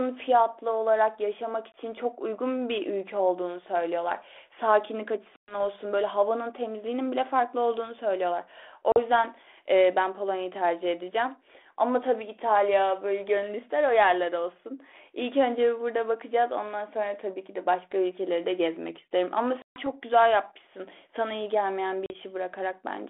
fiyatlı olarak yaşamak için çok uygun bir ülke olduğunu söylüyorlar. Sakinlik açısından olsun, böyle havanın temizliğinin bile farklı olduğunu söylüyorlar. O yüzden e, ben Polonya'yı tercih edeceğim. Ama tabii İtalya böyle gönül ister o yerler olsun. İlk önce burada bakacağız. Ondan sonra tabii ki de başka ülkeleri de gezmek isterim. Ama sen çok güzel yapmışsın. Sana iyi gelmeyen bir işi bırakarak bence.